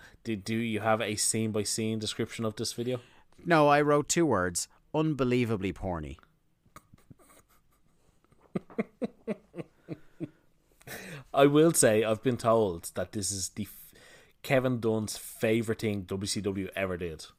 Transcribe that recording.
Did do you have a scene by scene description of this video? No, I wrote two words: unbelievably porny. I will say I've been told that this is the Kevin Dunn's favorite thing WCW ever did.